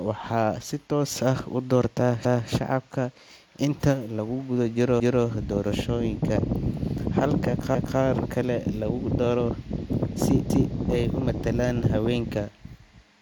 waxaa si toos ah u doorta shacabka inta lagu jiro doorashada guud, halka qaar kale lagu daro si ay matalaan haweenka,